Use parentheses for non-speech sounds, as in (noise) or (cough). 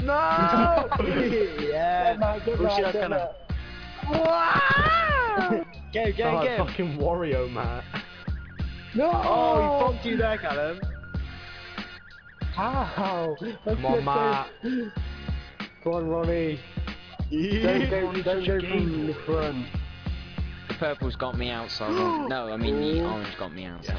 No! (laughs) yes! Get mad, get mad, gonna... Wow! (laughs) go, go, oh, go! Fucking Wario, Matt. No! Oh, he fucked you there, Callum. How? Come on, Matt. Come on, Ronnie. Don't go, don't go from the front purple's got me out, so (gasps) No, I mean the orange got me out, yes,